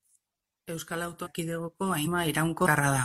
Euskal Erkidegoko iraunkor bakarra da.